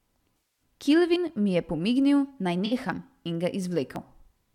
Kilvin mi je pomignil, naj neham, in ga izvlekel.